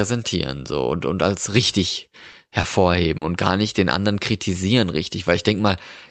Präsentieren, so, und, und als richtig hervorheben und gar nicht den anderen kritisieren richtig, weil ich denke mal,